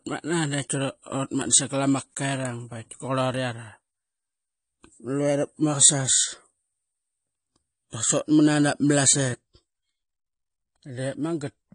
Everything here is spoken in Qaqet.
uratmatna sangal ama kakaut irang luera vat maqasas i qasotmana navat ma malasaet dep magat